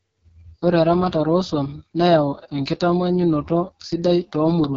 Ore eramatare oo swam neyau orkitamanyunoto sidai too muruan